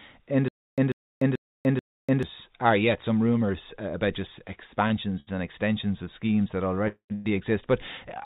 industry. measures are yet. Some rumours uh, about just expansions and extensions of schemes that already exist. But